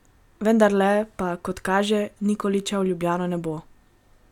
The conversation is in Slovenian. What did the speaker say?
Vendarle pa, kot kaže, Nikolića v Ljubljano ne bo.